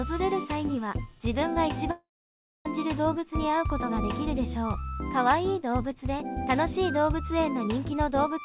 訪れる際にには自分が一感じる動物に会うことができるでしょう可愛い動物で楽しい動物園の人気の動物